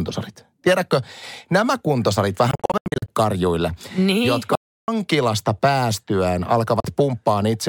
kuntosalit. Tiedätkö, nämä kuntosalit vähän kovemmille karjuille, niin. jotka vankilasta päästyään alkavat pumppaan itseään,